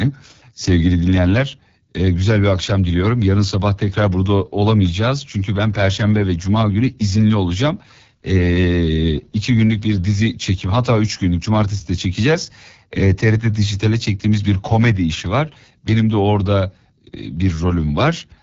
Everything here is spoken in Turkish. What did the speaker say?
Sevgili dinleyenler e, güzel bir akşam diliyorum. Yarın sabah tekrar burada olamayacağız. Çünkü ben perşembe ve cuma günü izinli olacağım. E, iki günlük bir dizi çekim hatta üç günlük cumartesi de çekeceğiz. E, ee, TRT Dijital'e çektiğimiz bir komedi işi var. Benim de orada e, bir rolüm var.